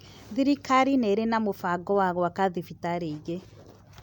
Thirikari nĩrĩ na mũbango wa gwaka thibitari ĩngĩ